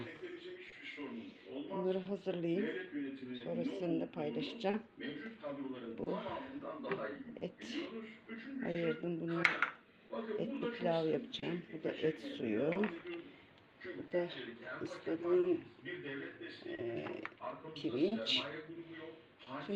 Bunları hazırlayayım. Sonrasında paylaşacağım. Bu et ayırdım. Bunu etli pilav yapacağım. Bu da et suyu. Bu da ısladığım e, ee, pirinç. Şimdi